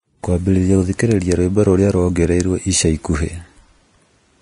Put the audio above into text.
kwambĩrĩria gũthikĩrĩria rwĩmbo rũrĩa rũongereirũo ica ikuhĩ